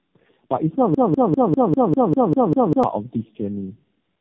but it's not part of this journey